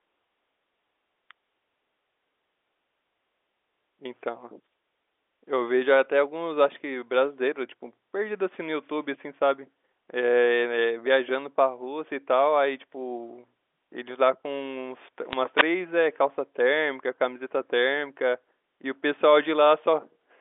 então. Eu vejo até alguns, acho que brasileiros, tipo, perdido assim no YouTube, assim, sabe? É, é, viajando pra Rússia e tal, aí, tipo, eles lá com uns t- umas três é, calça térmica, camiseta térmica, e o pessoal de lá só.